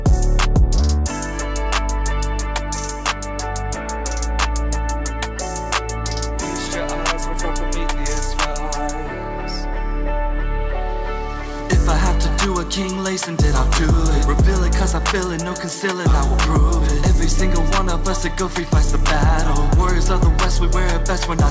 do a King Lason did i do it Reveal it cause I feel it, no concealing, I will prove it Every single to go free fights the battle Warriors of the West, we wear it best, we're not